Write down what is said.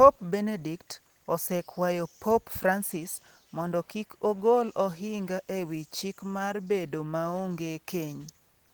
Pop Benedict osekwayo Pop Francis mondo kik ogol ohinga ewi chik mar bedo maonge keny